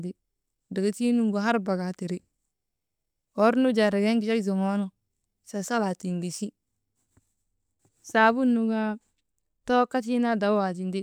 dreketuu nugu harba kaa tiri, hor nu jaa drekee nu kijak zoŋoo nu sasalaa tiŋgisi. Saabun nu kaa too kasii naa dawaa tindi